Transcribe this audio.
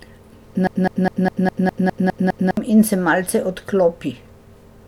in se malce odklopi.